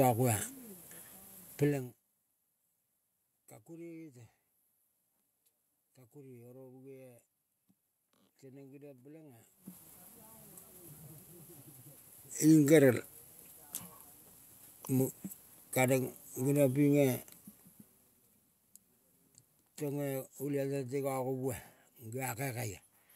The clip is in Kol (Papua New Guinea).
tentako a peleng ka kuone ete. Ka kuonei oro muge-e teneng geniong pelenga ing gerel mo kaneng giniong pinge tonge olial tente gago bu-a. Bua a kaikai ia